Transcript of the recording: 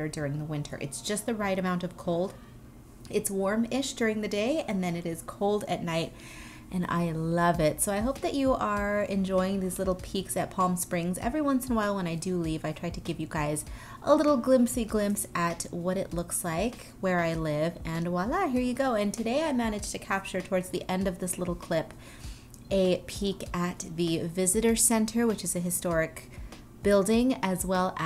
during the winter. It's just the right amount of cold. It's warm ish during the day, and then it is cold at night and I love it. So I hope that you are enjoying these little peaks at Palm Springs. Every once in a while when I do leave, I try to give you guys a little glimpsey glimpse at what it looks like where I live and voila, here you go. And today I managed to capture towards the end of this little clip a peek at the visitor center, which is a historic building as well